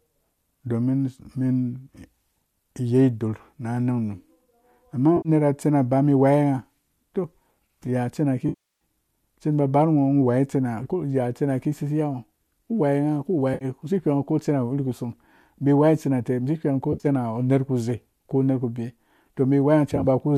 nangnum amma nera utsen aba mi waiye nghatoya tsena ki ya tsena ki seisi ya ngho ku waiwe ku weiwe si weengngho ko tsei awe irhu kuson bai waiwe tsarha ce si ghweend ko tsena awu narku zei ko nerku bewe to bai waiwe nghace ba ku